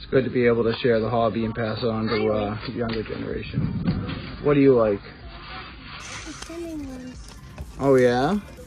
good to be able to share the hobby and pass it on to uh, younger generation. What do you like? Oh yeah?